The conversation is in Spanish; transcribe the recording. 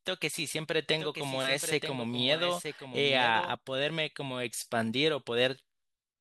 que sí, siempre tengo como ese como miedo eh, a, a poderme como expandir o poder